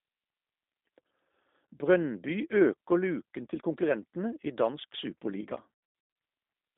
Brøndby øker luken til konkurrentene i dansk superliga.